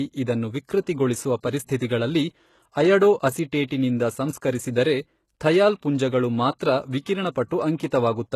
ಇದನ್ನು ವಿಕೃತಿಗೊಳಿಸುವ ಪರಿಸ್ಥಿತಿಗಳಲ್ಲಿ ಅಯಡೊಅಸಿಟೇಟಿನಿಂದ ಸಂಸ್ಕರಿಸಿದರೆ ಥಯಾಲ್ ಪುಂಜಗಳು ಮಾತ್ರ ವಿಕಿರಣಪಟು ಅಂಕಿತವಾಗುತ್ತವೆ.